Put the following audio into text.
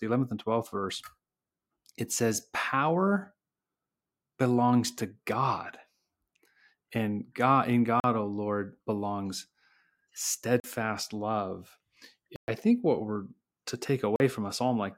the 11th and 12th verse it says power belongs to god and God in God, oh Lord, belongs steadfast love. I think what we're to take away from a psalm like